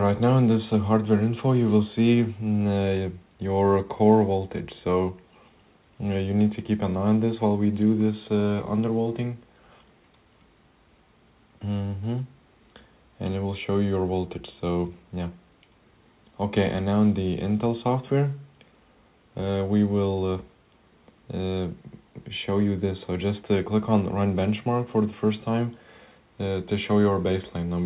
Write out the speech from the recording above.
right now in this uh, hardware info, you will see mm, uh, your core voltage. So uh, you need to keep an eye on this while we do this uh, undervolting. Mm -hmm. And it will show you your voltage, so yeah. Okay, and now in the Intel software, uh, we will uh, uh, show you this. So just uh, click on run benchmark for the first time uh, to show your baseline number.